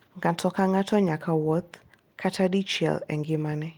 Ng'ato ka ng'ato nyaka wuoth kata dichiel e ngimane